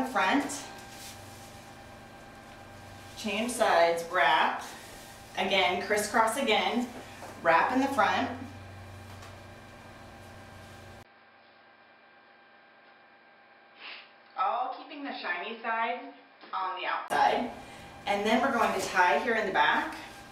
the front. Change sides, wrap. Again, crisscross again, wrap in the front. keeping the shiny side on the outside. And then we're going to tie here in the back.